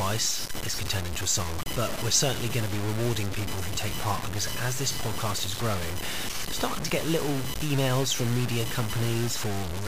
twice this could turn into a song, but we're certainly going to be rewarding people who take part because as this podcast is growing, starting to get little emails from media companies for